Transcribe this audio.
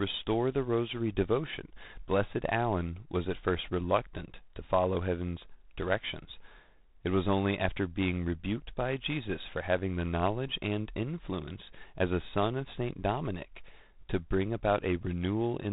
restore the rosary devotion, Blessed Alan was at first reluctant to follow heaven's directions. It was only after being rebuked by Jesus for having the knowledge and influence as a son of St. Dominic to bring about a renewal in